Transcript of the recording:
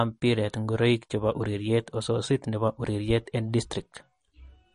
ak mpiret ngoroik chepo ureryeet osisit nepo ureryreet en District